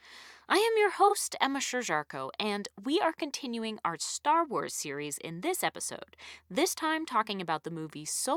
I am your host, Emma Sherr-Ziarko, and we are continuing our Star Wars series in this episode, this time talking about the movie